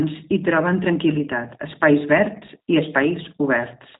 hi troben tranquil·litat, espais verds i espais oberts.